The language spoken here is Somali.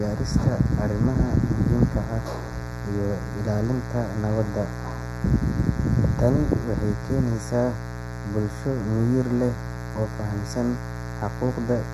ka gaarista arrimaha muhiimka ah, iyo ilaalinta nabadda. Tani waxay keenaysaa bulsho miyir leh oo fahamsan xuquuqda